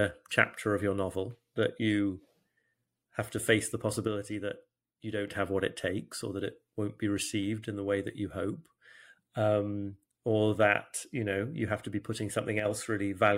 the chapter of your novel that you have to face the possibility that you don't have what it takes or that it won't be received in the way that you hope um, or that you know you have to be putting something else really